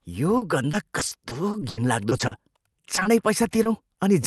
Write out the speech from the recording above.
यो गन्ध कस्तो घिनलाग्दो छ। चाँडै पैसा तिरौँ अनि